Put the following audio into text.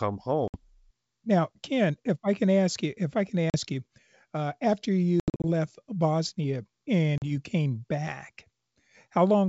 come home. Now, Ken, if I can ask you, if I can ask you, uh, after you left Bosnia and you came back, how long